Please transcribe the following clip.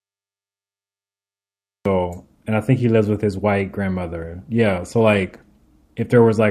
biracial, and I think he lives with his white grandmother. Yeah, so like, if there was like